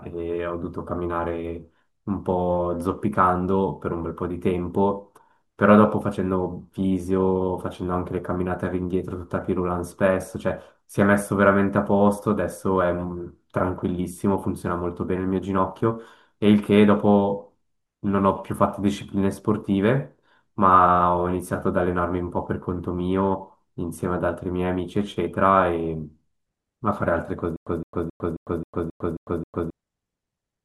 e ho dovuto camminare un po' zoppicando per un bel po' di tempo però dopo facendo visio, facendo anche le camminate all'indietro, tutta pirulan spesso, cioè si è messo veramente a posto, adesso è mm, tranquillissimo, funziona molto bene il mio ginocchio e il che dopo non ho più fatto discipline sportive, ma ho iniziato ad allenarmi un po' per conto mio, insieme ad altri miei amici, eccetera, e a fare altre cose